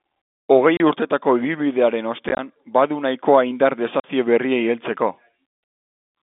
Hogei urtetako ibilbidearen ostean, badu nahikoa indar desafio berriei heltzeko.